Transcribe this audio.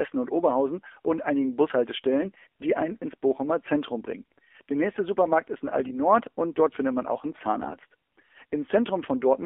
Essen und Oberhausen und einigen Bushaltestellen, die einen ins Bochumer Zentrum bringen. Der nächste Supermarkt ist in Aldi Nord und dort findet man auch einen Zahnarzt. Ins Zentrum von Dortmund